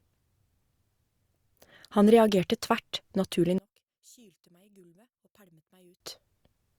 Han reagerte tvert, naturlig nok, kylte meg i gulvet og pælmet meg ut.